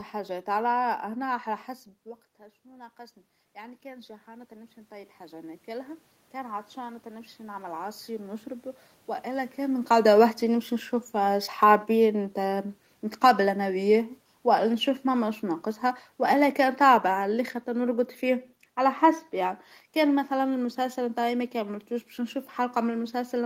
حاجات على هنا على حسب وقتها شنو ناقصنى، يعنى كان جوعانتا هنمشى نطيب حاجة نأكلها كان عطشانتا نمشى نعمل عصير نشربه وإلا كان قاعدة وحدى نمشى نشوف صحابى نتقابل أنا وأياهم، ونشوف ماما شو ناقصها، وإلا كان تاعبا لتخت نرقد فيه على حسب يعنى، كان مثلا المسلسل بتاعى مكملتوش بيش نشوف حلقة من المسلسل